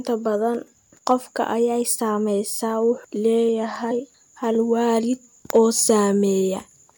Inta badan, qofka ay saamaysay wuxuu leeyahay hal waalid oo saameeya.